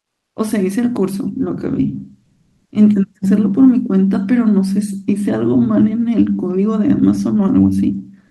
o sea, hice el curso, lo acabé, intenté hacerlo por mi cuenta, pero no sé, si hice algo mal en el código de Amazon o algo así,